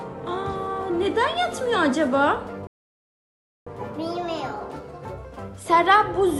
Aa, neden yatmıyor acaba? Bilmiyorum. Serra bu